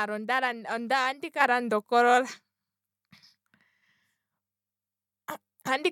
ondaala ndika lande o corrolla andika